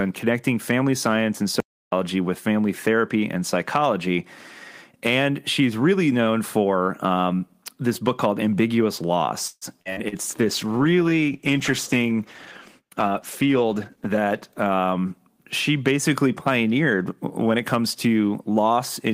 on connecting family science and sociology with family therapy and psychology, and she's really known for. Um, this book called Ambiguous Loss. And it's this really interesting uh, field that um, she basically pioneered when it comes to loss